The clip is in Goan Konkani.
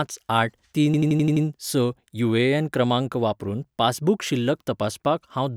पांच आठ तीन स यु ए एन क्रमांक वापरून पासबुक शिल्लक तपासपाक हांव